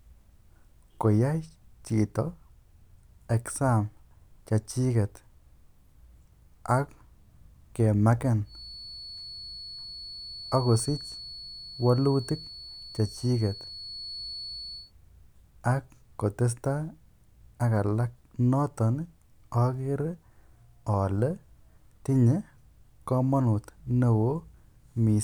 koyai chito exam chechiket ak kemaken ak kosich wolutik chechiket ak kotesta ak alak noton okere olee tinye komonut neo